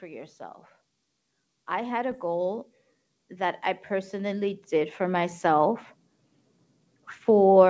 for yourself. I had a goal that I personally did for myself for